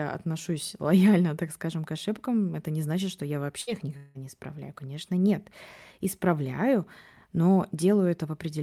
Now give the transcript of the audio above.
отношусь лояльно, так скажем, к ошибкам, это не значит, что я вообще их никогда не исправляю. Конечно, нет. Исправляю, но делаю это в